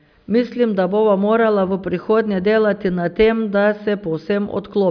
Mislim, da bova morala v prihodnje delati na tem, da se povsem